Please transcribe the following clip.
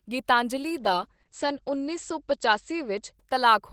ਗੀਤਾਂਜਲੀ ਦਾ ਸੰਨ ਉੱਨੀ ਸੌ ਪਚਾਸੀ ਵਿੱਚ ਤਲਾਕ